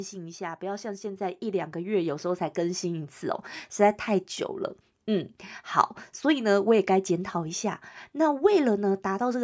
新一下，不要像现在一两个月有时候才更新一次哦，实在太久了。嗯，好，所以呢，我也该检讨一下。那为了呢，达到这个